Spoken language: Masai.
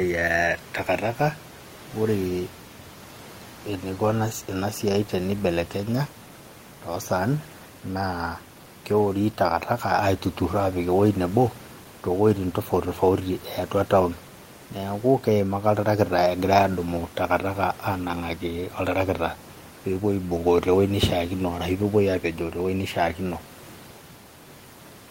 etakataka ore eniko enasiai tenibelekenya naa keori takataka apik ewueji nabo tiatu taun, neaku keima ake oltarakita egira adumu takataka apik olori ashu pepuoi apejoo tewoi naishaakino.